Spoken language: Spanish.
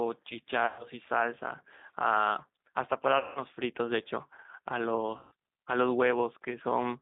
chícharos y salsa, a, hasta plátanos fritos, de hecho, a los, a los huevos que son